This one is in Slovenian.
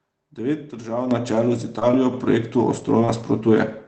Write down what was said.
Devet držav na čelu z Italijo projektu ostro nasprotuje.